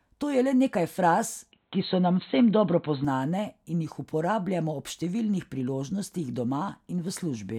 To je le nekaj fraz, ki so nam vsem dobro poznane in jih uporabljamo ob številnih priložnostih doma in v službi.